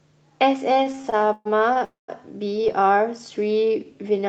S S Sarma B R Sreenivasan